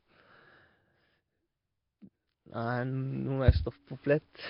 Nei, nå må jeg stoppe opp litt...